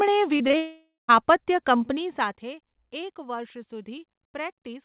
વિદેશી સ્થાપત્ય કંપની સાથે એક વર્ષ સુધી પ્રેક્ટિસ